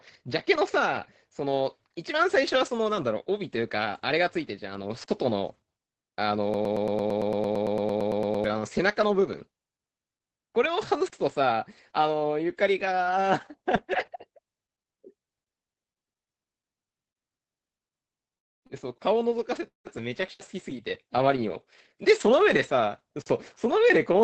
ジャケのさ、その、一番最初はその、なんだろう、帯というか、あれがついてるじゃん。あの、外の、あの、る、あの、背中の部分。これを外すとさ、あの、ゆかりが、そう、顔を覗かせてるやつめちゃくちゃ好きすぎて、あまりにも。で、その上でさ、そう、その上でこの